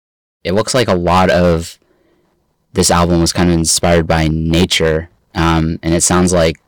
it looks like a lot of this album was kind of inspired by nature. Um, and it sounds like